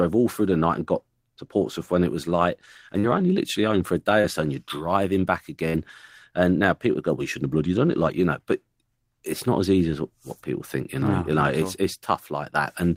drove all through the night, and got to Portsmouth when it was light. And you're only literally home for a day or so, and you're driving back again. And now people go, "We well, shouldn't have bloody done it," like you know, but. It's not as easy as what people think, you know. No, you know, it's it's tough like that, and